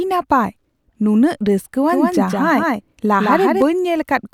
ᱱᱟᱯᱟᱭ ! ᱱᱩᱱᱟᱹᱜ ᱨᱟᱹᱥᱠᱟᱹᱣᱟᱱ ᱡᱟᱦᱟᱭ ᱞᱟᱦᱟᱨᱮ ᱵᱟᱹᱧ ᱧᱮᱞᱟᱠᱟᱫ